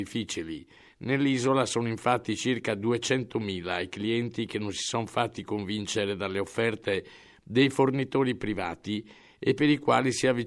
difficili. Nell'isola sono infatti circa 200.000 i clienti che non si sono fatti convincere dalle offerte dei fornitori privati e per i quali si